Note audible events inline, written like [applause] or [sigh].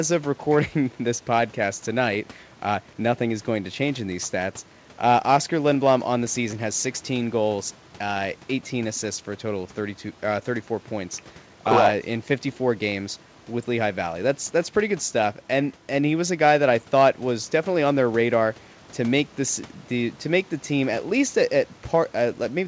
of recording [laughs] this podcast tonight, uh, nothing is going to change in these stats. Uh, Oscar Lindblom on the season has 16 goals, uh, 18 assists for a total of 32, uh, 34 points uh, in 54 games with Lehigh Valley. That's that's pretty good stuff. And and he was a guy that I thought was definitely on their radar to make this the to make the team at least at, at part uh, maybe